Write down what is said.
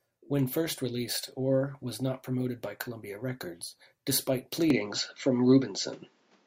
When first released, "Oar" was not promoted by Columbia Records, despite pleadings from Rubinson.